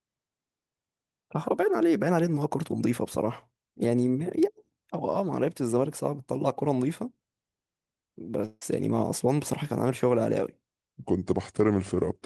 صح هو باين عليه باين عليه إن هو كورته نضيفة بصراحة يعني م- يعني هو اه مع لعيبة الزمالك صعب تطلع كورة نضيفة بس يعني مع أسوان بصراحة كان عامل شغل عالي أوي كنت بحترم الفرقة بتاعته